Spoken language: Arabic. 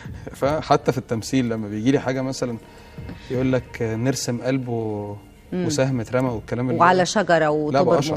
فحتى في التمثيل لما بيجي لي حاجه مثلا يقول لك نرسم قلبه وسهم اترمى والكلام اللي وعلى شجره وطبر لا بقشعر